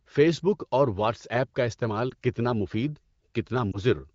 Face بک اور WhatsApp کا استعمال کتنا مفید، کتنا مضر؟